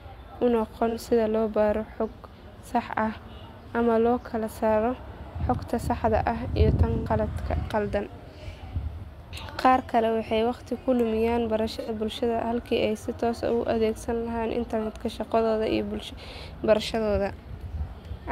aqoon sida loo baaro xog sax ah ama loo kala saaro xogta saxda ah iyo tan khaldan. Qaar kale waxay waqti ku lumiyaan baraha bulshada halkii ay si toos ah ugu adeegsan lahaayeen internetka shaqadooda iyo barashadooda.